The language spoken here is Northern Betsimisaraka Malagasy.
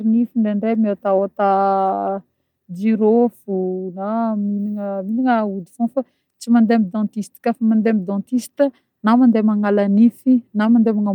nify ndraindray miôtaôta jirofo na mihinagna mihinagna ody fogna fô fa tsy mandeha amy dentiste, koà fa mandeha amin'ny dentiste na mandeha mangala nify